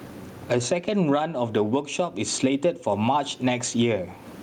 a second run of the workshop is slated for March next year